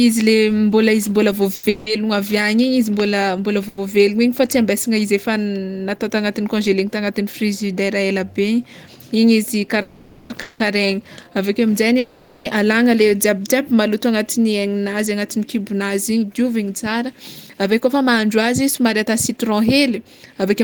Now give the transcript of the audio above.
izy le mbola izy mbola vao velogno avy any igny izy mbola mbola vao velogno igny fa tsy ambesagna izy efa natao tagnatin'ny nokonzelegny tagnatin'ny frizidera elabe igny igny izy karakaraigny aveke aminjegny alagna le jiabijiaby maloto agnatin'ny aigninazy agnatign'ny kibonazy igny, dioviny tsara aveo kôfa mahandro azy somary atao citron hely aveke